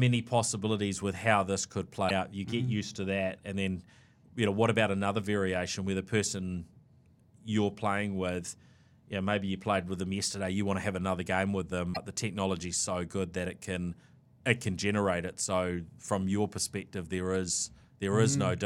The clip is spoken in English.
many possibilities with how this could play out. You get mm-hmm. used to that, and then you know what about another variation where the person you're playing with, you know, maybe you played with them yesterday, you want to have another game with them, but the technology's so good that it can it can generate it. So from your perspective, there is there is mm. no